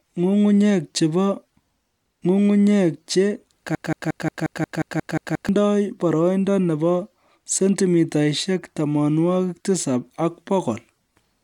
nyung'unyek chebo nyung'unyek che tindoi boroindo nebo sentimitaishek tamanwokik tisab ak bokol